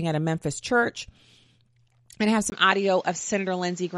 at a Memphis church. And I have some audio of Senator Lindsey